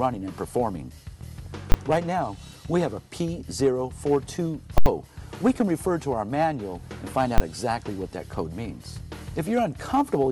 running and performing. Right now, we have a P0420 we can refer to our manual and find out exactly what that code means. If you're uncomfortable